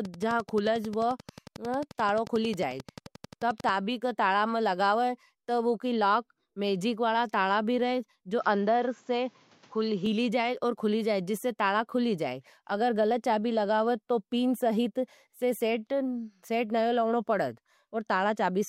जहाँ खुलाज वो टालो खुली जाएँ तो अब टाली का टाला में लगाओ तो वो की लॉक मेजीक वाला टाला भी रहें जो अंदर से हीली जाएँ। और खुली जाएँ जिससे टाला खुली जाएँ अगर गलत चाबी लगाओ तो पीन सहीत से सेट नहीं लगनो पड़ाज और टाला चाबी